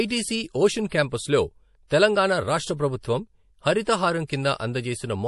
ITC ocean క్యాంపస్లో తెలంగాణా రాష్ట్ర ప్రభుత్వం హరిత హారం కింద అందజేసిన